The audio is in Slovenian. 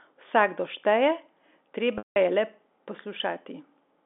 Vsakdo šteje, treba ga je le poslušati.